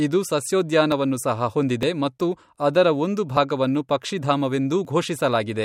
ಇದು ಸಸ್ಯೋದ್ಯಾನವನ್ನು ಸಹ ಹೊಂದಿದೆ ಮತ್ತು ಅದರ ಒಂದು ಭಾಗವನ್ನು ಪಕ್ಷಿಧಾಮವೆಂದೂ ಘೋಷಿಸಲಾಗಿದೆ.